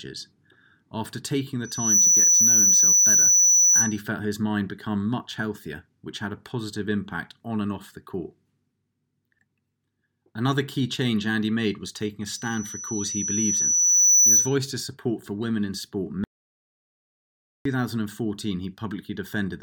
After taking the time to get to know himself better, Andy felt his mind become much healthier, which had a positive impact on and off the court. Another key change Andy made was taking a stand for a cause he believes in. He has voiced his support for women in sport many 2014, he publicly defended